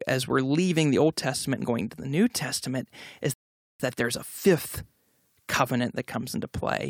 as we're leaving the Old Testament and going to the New Testament is that there's a fifth covenant that comes into play.